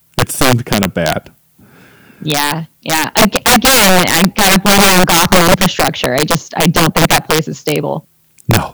it seemed kind of bad. Yeah, yeah. again, I gotta blame it on Gotham infrastructure. I just I don't think that place is stable. No,